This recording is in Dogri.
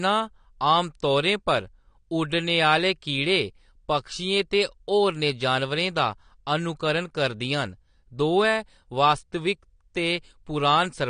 आमतौरें पर उड्डने आह्‌‌‌ले कीड़ें, पक्षियें ते होरनें जानवरें दा अनुकरण करदियां न, दोऐ वास्तविक ते पुराण